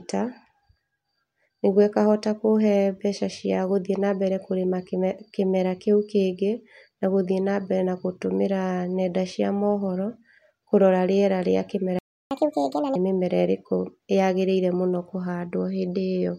nĩguo ĩkahota kũhe mbeca cĩa gũthiĩ na mbere na kũrĩma kĩmera kĩu kĩngĩ, na gũthiĩ na mbere na gũtũmĩra nenda cĩa mohoro kũrora rĩera rĩa kĩmera kĩu kĩngĩ, na nĩ mĩmera ĩrĩkũ yagĩrĩire mũno kũhandwo hĩndĩ ĩyo.